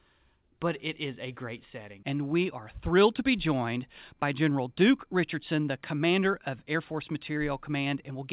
but it is a great setting. And we are thrilled to be joined by General Duke Richardson, the commander of Air Force Materiel Command. And we'll get